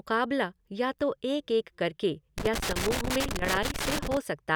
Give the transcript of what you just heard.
मुक़ाबला या तो एक एक करके या समूह में लड़ाई से हो सकता